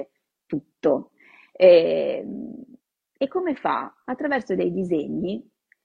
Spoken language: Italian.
tutto. Eh, e come fa? Attraverso dei disegni.